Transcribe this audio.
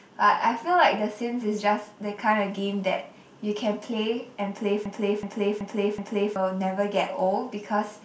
but I feel like the Sims is just the kind of game that you can play and play will never get old because